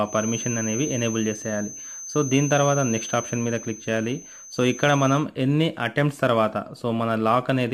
ఆ పర్మిషన్ అనేవి ఎనేబుల్ చేసేయాలి సో దీని తర్వాత నెక్స్ట్ ఆప్షన్ మీద క్లిక్ చేయాలి సో ఇక్కడ మనం ఎన్ని అటెంప్ట్స్ తర్వాత సో మన లాక్ అనేది